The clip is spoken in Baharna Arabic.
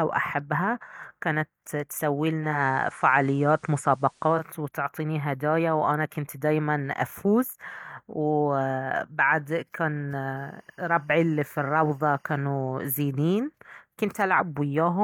واحبها كانت تسويلنا فعاليات مسابقات وتعطيني هدايا وانا كنت دايما افوز وبعد كان ربعي الي في الروضة كانوا زينين كنت العب وياهم